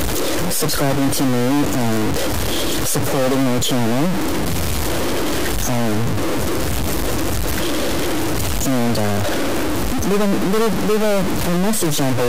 subscribing to me and supporting my channel. Um, and uh, leave a leave, leave a, a message down